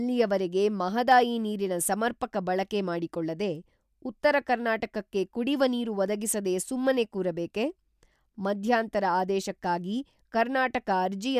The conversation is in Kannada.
ಅಲ್ಲಿಯವರೆಗೆ ಮಹದಾಯಿ ನೀರಿನ ಸಮರ್ಪಕ ಬಳಕೆ ಮಾಡಿಕೊಳ್ಳದೆ, ಉತ್ತರ ಕರ್ನಾಟಕಕ್ಕೆ ಕುಡಿವ ನೀರು ಒದಗಿಸದೆ ಸುಮ್ಮನೆ ಕೂರಬೇಕೆ? ಮಧ್ಯಾಂತರ ಆದೇಶಕ್ಕಾಗಿ ಕರ್ನಾಟಕ